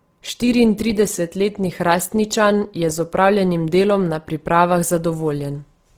Štiriintridesetletni Hrastničan je z opravljenim delom na pripravah zadovoljen.